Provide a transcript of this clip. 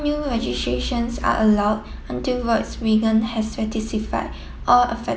new registrations are allowed until Volkswagen has all affected